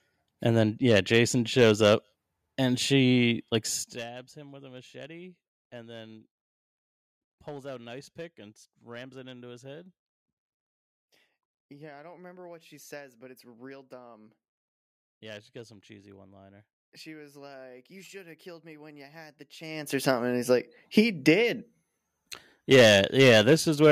And then, yeah, Jason shows up, and she, like, stabs him with a machete, and then pulls out an ice pick and rams it into his head. Yeah, I don't remember what she says, but it's real dumb. Yeah, she got some cheesy one liner she was like, "You should have killed me when you had the chance" or something. And he's like, "He did." Yeah, yeah. This is where